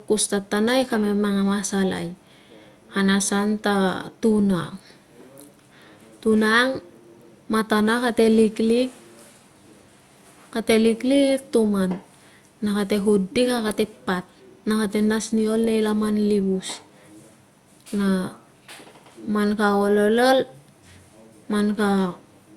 akukus tatana i kamem mang masalai kana asan ta tuna. tuna ang, matana kate liklik, kate liklik tuman na kate kudik a kate pat na kate nas ni ol nei laman livus na man ka ol, ol, ol man ka